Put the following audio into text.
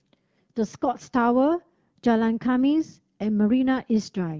The Scotts Tower Jalan Khamis and Marina East Drive